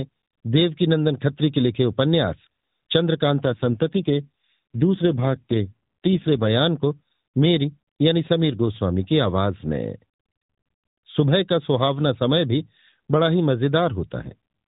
देवकी नंदन खत्री के लिखे उपन्यास चंद्रकांता संतति के दूसरे भाग के तीसरे बयान को मेरी यानी समीर गोस्वामी की आवाज में सुबह का सुहावना समय भी बड़ा ही मजेदार होता है